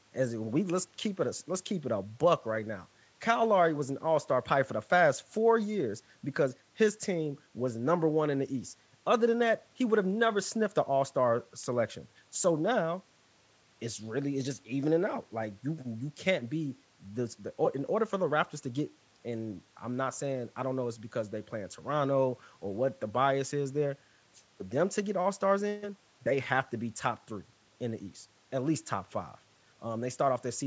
as we let's keep it a, let's keep it a buck right now. Kyle Lowry was an all star pie for the fast four years because his team was number one in the East. Other than that, he would have never sniffed the all star selection. So now it's really it's just evening out. Like you you can't be this the, in order for the Raptors to get and I'm not saying I don't know it's because they play in Toronto or what the bias is there. For them to get all stars in, they have to be top three in the East, at least top five. Um, they start off their